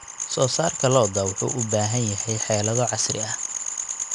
Soosaarka lo'da lo'da wuxuu u baahan yahay xeelado casri ah.